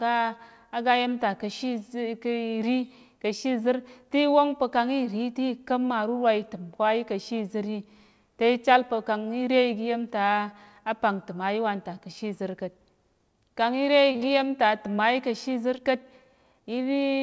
a gayemta ka̱shi kiri ka̱shizir tiwongpa̱ kami ri ti ka̱m arurwa itəm ko ayi kashizir yi te ichalpa̱ kang ire igiyemta apang təm ayi wanta kishizir ka̱t, kang ire igiyemta tim ayi kashizir ka̱t